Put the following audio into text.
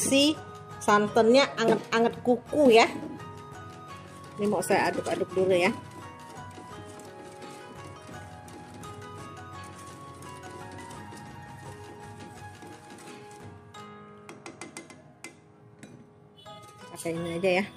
kondisi santannya anget-anget kuku ya ini mau saya aduk-aduk dulu ya pakai ini aja ya